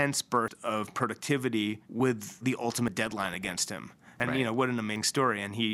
burst of productivity with the ultimate deadline against him. And right. you know what an amazing story. And he